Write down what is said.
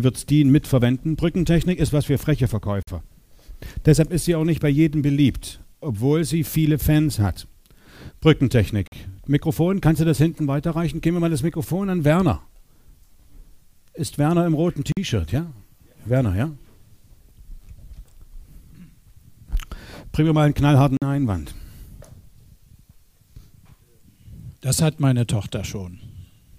wird Steen mitverwenden. Brückentechnik ist was für freche Verkäufer. Deshalb ist sie auch nicht bei jedem beliebt, obwohl sie viele Fans hat. Brückentechnik. Mikrofon, kannst du das hinten weiterreichen? Geben wir mal das Mikrofon an Werner. Ist Werner im roten T-Shirt, ja? Werner, ja? Bringen wir mal einen knallharten Einwand. Das hat meine Tochter schon.